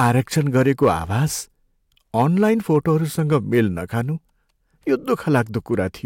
आरक्षण गरेको आवास अनलाइन फोटोहरूसँग मेल नखानु यो दुःखलाग्दो कुरा